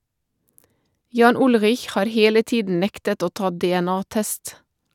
Jan Ullrich har hele tiden nektet å ta DNA-test.